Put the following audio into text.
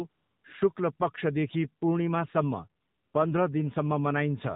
शुक्ल पक्षदेखि पूर्णिमासम्म पन्ध्र दिनसम्म मनाइन्छ।